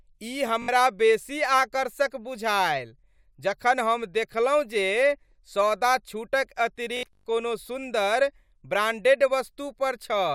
ई हमरा बेसी आकर्षक बुझायल जखन हम देखलहुँ जे सौदा छूटक अतिरिक्त कोनो सुन्दर, ब्रांडेड वस्तु पर छल।